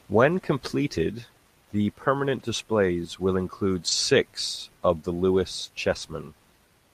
When completed the permanent displays will include six of the Lewis Chessmen.